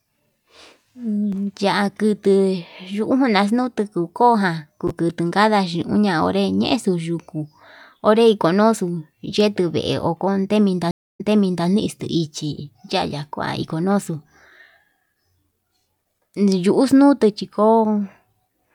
Yatuku yuxnanu yuku koján kuku kandachuñan onré ñee xuyuku, onre konuxu yuku vee uun tenrita nixtichi yayaykua ikonoxu niyuxnu tichi ko'o